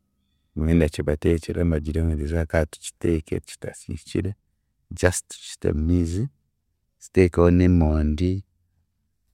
bumwe ndakibateekyera mbagire ngu eriizooba katukiteeke kitasiikire just tukite mu miizi, tuteekeho n'emondi,